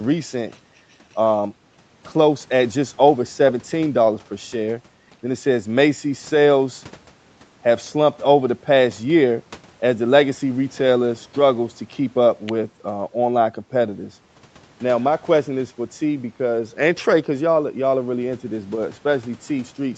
recent um, close at just over $17 per share. Then it says Macy's sales have slumped over the past year as the legacy retailer struggles to keep up with uh, online competitors. Now, my question is for T because and Trey because y'all y'all are really into this, but especially T Streets.